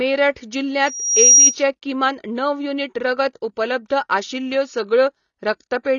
मेरठ जिल्ल्यांत A B चे किमान णव युनिट रगत उपलब्ध आशिल्ल्यो सगळ्यो रक्तपेढी